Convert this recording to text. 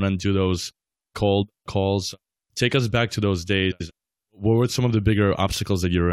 and do those cold calls? Take us back to those days what were some of the bigger obstacles that you